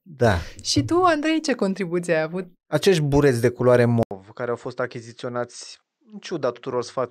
Da. Și tu, Andrei, ce contribuție ai avut? Acești bureți de culoare mov, care au fost achiziționați în ciuda tuturor sfaturilor